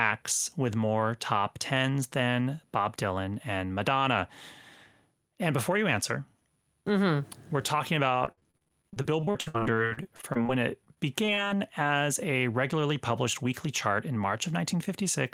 acts with more top tens than Bob Dylan and Madonna. And before you answer, mm-hmm. we're talking about the Billboard 200 from when it began as a regularly published weekly chart in March of 1956